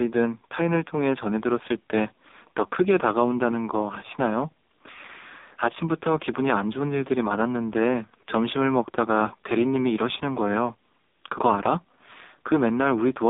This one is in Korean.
말이든 타인을 통해 전해 들었을 때 더 크게 다가온다는 거 아시나요? 아침부터 기분이 안 좋은 일들이 많았는데 점심을 먹다가 대리님이 이러시는 거예요. 그거 알아? 그 맨날 우리